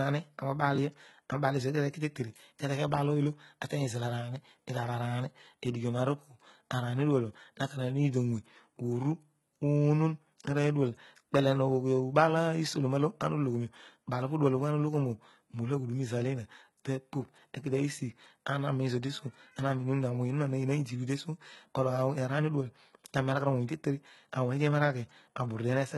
inanai ubadio tekitetare kete ki ebal ooy olo tatol agbiki mein zeedi atol akpologh zeedi abal zeedi to dual poghool ana teny onon ani kpele noghi obal isoloma olo ana ologho nio ba olo dual obho analoghoia obho